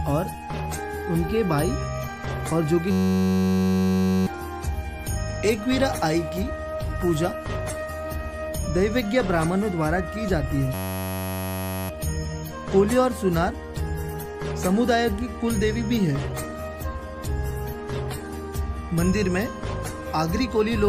और उनके भाई और जोगेश्वरी एकवीरा आई की पूजा दैवज्ञ ब्राह्मणों द्वारा की जाती कोली और सुनार समुदाय की कुल देवी भी है मंदिर में आगरी कोली